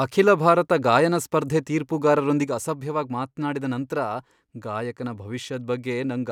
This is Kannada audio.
ಅಖಿಲ ಭಾರತ ಗಾಯನ ಸ್ಪರ್ಧೆ ತೀರ್ಪುಗಾರರೊಂದಿಗ್ ಅಸಭ್ಯವಾಗ್ ಮಾತ್ನಾಡಿದ ನಂತ್ರ ಗಾಯಕನ ಭವಿಷ್ಯದ್ ಬಗ್ಗೆ ನಂಗ್